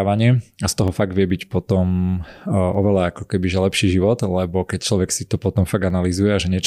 rozprávanie a z toho fakt vie byť potom e, oveľa ako keby že lepší život, lebo keď človek si to potom fakt analizuje a že